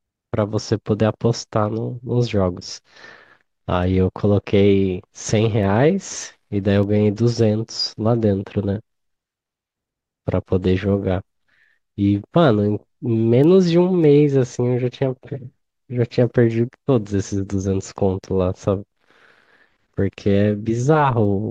para você poder apostar no- nos jogos. Aí eu coloquei 100 reais e daí eu ganhei 200 lá dentro, né? Para poder jogar. E, mano, em menos de um mês assim eu já tinha, per- já tinha perdido todos esses duzentos conto lá, sabe? Porque é bizarro